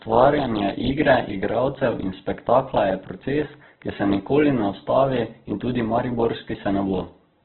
Ustvarjanje igre, igralcev in spektakla je proces, ki se nikoli ne ustavi in tudi mariborski se ne bo.